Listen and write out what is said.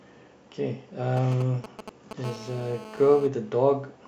okay uh there's a girl with a dog